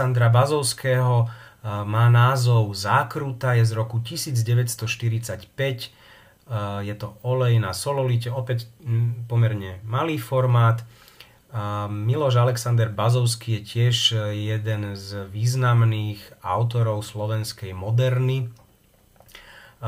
Bazovského, e, má názov Zákruta, je z roku 1945, e, je to olej na sololite, opäť pomerne malý formát. E, Miloš Alexander Bazovský je tiež jeden z významných autorov slovenskej moderny.